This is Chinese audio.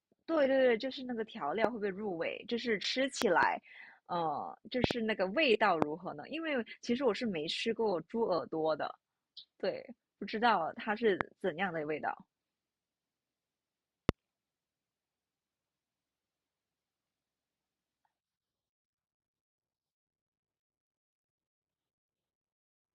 对对对，就是那个调料会不会入味？就是吃起来，呃，就是那个味道如何呢？因为其实我是没吃过猪耳朵的，对，不知道它是怎样的味道